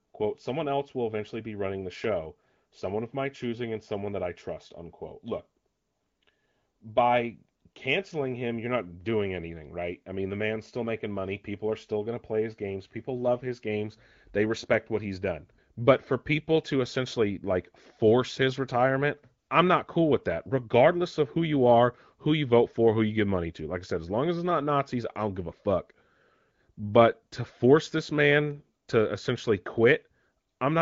Quote, someone else will eventually be running the show, someone of my choosing and someone that I trust, unquote. Look, by canceling him, you're not doing anything, right? I mean, the man's still making money. People are still going to play his games. People love his games. They respect what he's done. But for people to essentially like force his retirement, I'm not cool with that, regardless of who you are, who you vote for, who you give money to. Like I said, as long as it's not Nazis, I don't give a fuck. But to force this man to essentially quit I'm not